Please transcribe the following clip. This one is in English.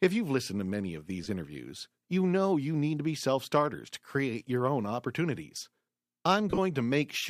If you've listened to many of these interviews, you know you need to be self starters to create your own opportunities. I'm going to make